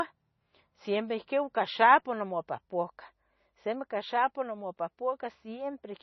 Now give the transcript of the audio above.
Siempre uiquin ica xapoh inmopohpoca, simi ica xapoh nimopohpoca. siempre